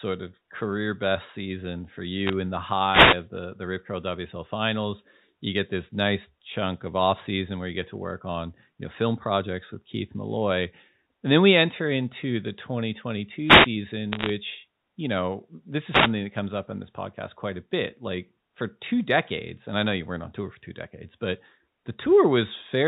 sort of career best season for you in the high of the the Rip Curl WSL finals. You get this nice chunk of off season where you get to work on you know film projects with Keith Malloy. And then we enter into the 2022 season, which, you know, this is something that comes up in this podcast quite a bit. Like for two decades, and I know you weren't on tour for two decades, but the tour was fairly